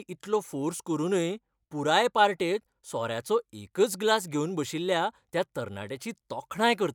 इतलो फोर्स करूनय पुराय पार्टेंत सोऱ्याचो एकच ग्लास घेवन बशिल्ल्या त्या तरणाट्याची तोखणाय